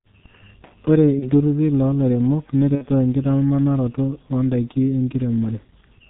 Ore ilturruri loo lairemok neretoo enkitamanaroto oondaiki enkiremore.